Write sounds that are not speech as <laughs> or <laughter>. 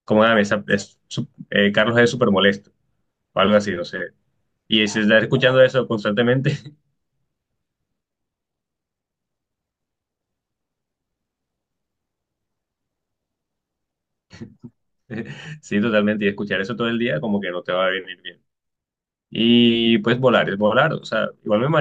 Como, a esa, es, su- eh, Carlos es súper molesto, o algo así, no sé. Y si estás escuchando eso constantemente, <laughs> Sí, totalmente. Y escuchar eso todo el día como que no te va a venir bien. Y pues volar, es volar. O sea, igual me